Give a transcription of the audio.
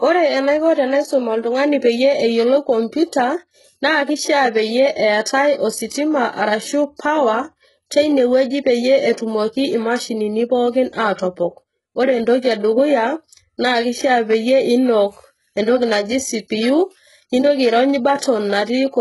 Ore enaiko tenaisum oltungani peyie eyiolou computer naa kishaa peyie eetae ositima arashu power teine wueji peyie etumoki imashinini pookin atopok. ore entoki edukuya naa kishaa pinok entoki naji [cs[ CPU ,nintoki airony button natii